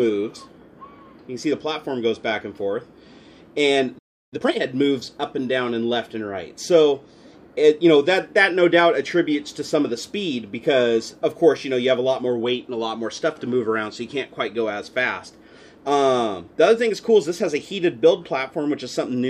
moves. You can see the platform goes back and forth. And the print head moves up and down and left and right. So, it, you know, that, that no doubt attributes to some of the speed because, of course, you know, you have a lot more weight and a lot more stuff to move around, so you can't quite go as fast. Um, the other thing that's cool is this has a heated build platform, which is something